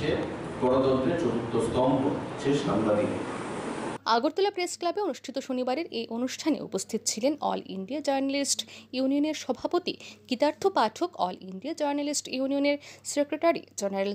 সে গণতন্ত্রের চতুর্থ স্তম্ভ সে সাংবাদিক আগরতলা প্রেস ক্লাবে অনুষ্ঠিত শনিবারের এই অনুষ্ঠানে উপস্থিত ছিলেন অল ইন্ডিয়া জার্নালিস্ট ইউনিয়নের সভাপতি Gitartha Pathak all India journalist ইউনিয়নের সেক্রেটারি জেনারেল